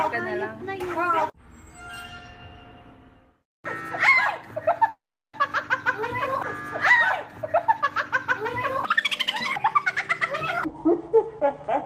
Ka na lang.